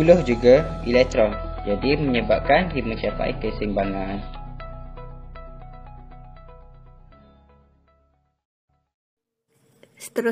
juga elektron. Jadi menyebabkan dia mencapai keseimbangan. Seterusnya